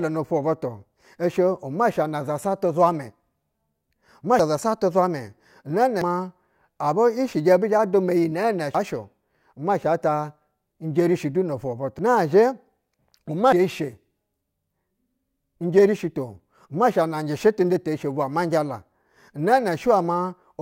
nofwo butu ɛshɛ masha na zasa tu kana, umasha na zasa tu kana ma ɛbi ishijɛ bizhɛ-aduma iyi nɛ nɛ yashɛ-o, umasha ta njerishi du nofwo butu. Nazhɛ umasha te eshe n jerishi tu-o. umasha na njɛ shɛ tunda te eshe tuba ama jala nɛɛnɛ shɛ